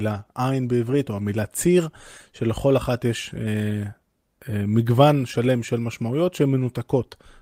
עין בעברית או המילה ציר, שלכל אחת יש אה, מגוון שלם של משמעויות שהן מנותקות